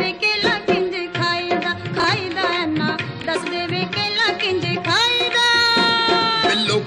ਵੇ ਕੇਲਾ ਕਿੰਜ ਖਾਏਗਾ ਬਿੱਲੋ